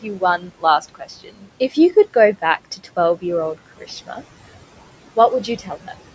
you one last question. If you could go back to 12 year old Karishma, what would you tell her?